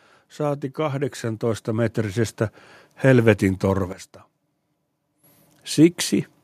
saati 18-metrisestä helvetin torvesta. Siksi,